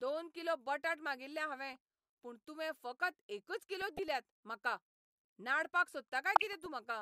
दोन किलो बटाट मागिल्ले हांवें पूण तुवें फकत एकच किलो दिल्यात म्हाका! नाडपाक सोदता काय कितें तूं म्हाका?